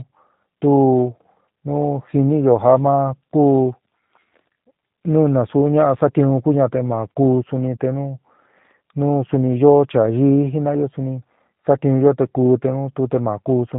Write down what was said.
tu nu jiniyo ja ma ku nu nasuu ña satiun kuña te ma ku suni te nu nu suni yoó chaa yii jina'ayo suni satiunyo te ku te nu tu te ma ku suni.